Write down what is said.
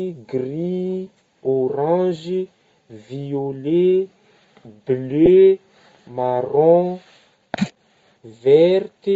gris, orange, violet, bleu, marron verte,